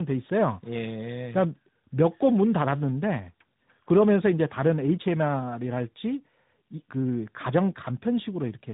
돼 있어요. 예. 그러니까 몇곳문 닫았는데 그러면서 이제 다른 HMR이랄지 그 가정 간편식으로 이렇게